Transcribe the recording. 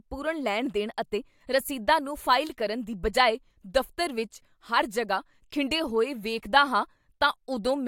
ਲੈਣ ਦੇਣ ਅਤੇ ਰਸੀਦਾਂ ਨੂੰ ਫਾਈਲ ਕਰਨ ਦੀ ਬਜਾਏ ਦਫ਼ਤਰ ਵਿੱਚ ਹਰ ਜਗ੍ਹਾ ਖਿੰਡੇ ਹੋਏ ਵੇਖਦਾ ਹਾਂ ਤਾਂ ਉਦੋਂ